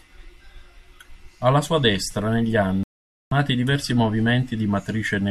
Alla sua destra negli anni nati diversi movimenti di matrice